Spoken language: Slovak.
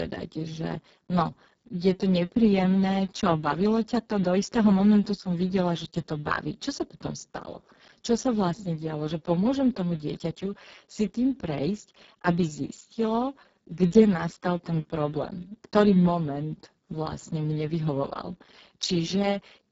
povedať, že no, je to nepríjemné, čo bavilo ťa to, do istého momentu som videla, že ťa to baví. Čo sa potom stalo? Čo sa vlastne dialo? Že pomôžem tomu dieťaťu si tým prejsť, aby zistilo, kde nastal ten problém, ktorý moment vlastne mu nevyhovoval. Čiže